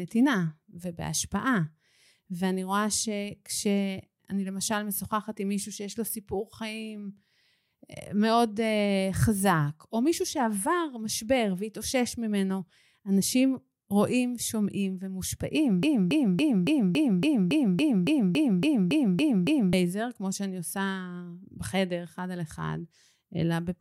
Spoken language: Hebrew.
בנתינה, ובהשפעה. ואני רואה שכשאני למשל משוחחת עם מישהו שיש לו סיפור חיים אה, מאוד uh, חזק, או מישהו שעבר משבר והתאושש ממנו, אנשים רואים, שומעים ומושפעים. בלייזר, כמו שאני עושה בחדר, אחד על אחד, אלא